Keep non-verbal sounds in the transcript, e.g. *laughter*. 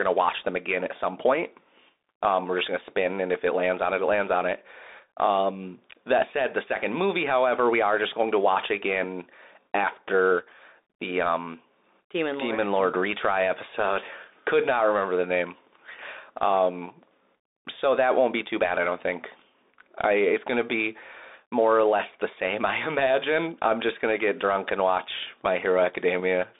going to watch them again at some point. Um, we're just going to spin, and if it lands on it, it lands on it. Um, that said, the second movie, however, we are just going to watch again after the um, Demon, Demon Lord. retry episode. *laughs* Could not remember the name. Um, so that won't be too bad, I don't think. I, it's going to be more or less the same, *laughs* I imagine. I'm just going to get drunk and watch My Hero Academia